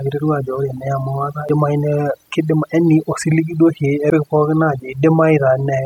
kiteru ajo kidimayu nee. osiligi duo oshi epik pookin aajo idimiayu